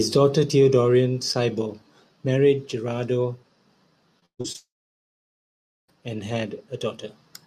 daughter Teodorina Cybo married Gerardo and had a daughter.